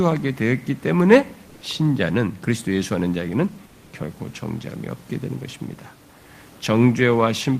되었기 때문에 신자는 그리스도 예수 하는 자에게는 결코 정죄함이 없게 되는 것입니다. 정죄와